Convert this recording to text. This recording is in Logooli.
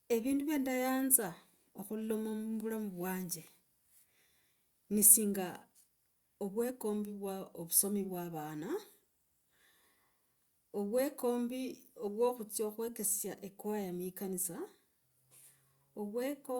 evindu vya ndayanza akhulalama muvulamu vwanje ni singa ovwekambi vwa ovusomi vwa avana. Ovwekambi vwa khutsia khwekesia echoir mukanisa, ovwekwambi